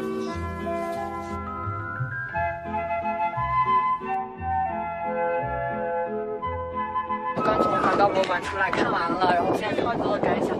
我刚从梵高博物馆出来，看完了，然后现在超级多的感想，